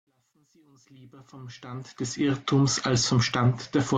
Lassen Sie uns lieber vom Stand des Irrtums als vom Stand der